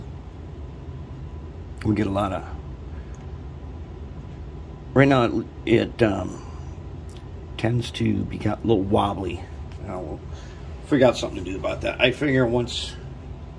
we get a lot of, right now it, it um, tends to be a little wobbly. Now, we'll figure out something to do about that. I figure once